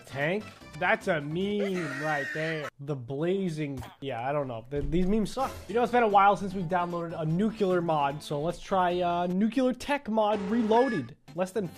tank? That's a meme right there. The blazing. Yeah, I don't know. The, these memes suck. You know, it's been a while since we've downloaded a nuclear mod, so let's try uh, nuclear tech mod reloaded. Less than